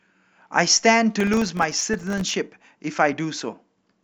I stand to lose my citizenship if I do so